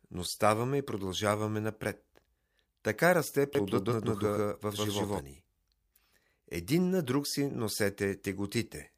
но ставаме и продължаваме напред. Така расте плодът на духа в живота ни. Един на друг си носете теготите,